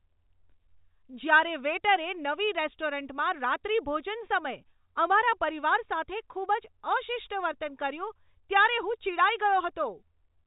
જ્યારે વેઈટરે નવી રેસ્ટોરન્ટમાં રાત્રિભોજન સમયે અમારા પરિવાર સાથે ખૂબ જ અશિષ્ટ વર્તન કર્યું ત્યારે હું ચિડાઈ ગયો હતો.